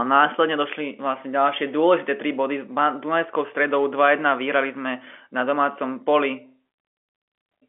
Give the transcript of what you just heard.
následne došli vlastne ďalšie dôležité 3 body. S Dunajskou stredou 2-1 vyhrali sme na domácom poli,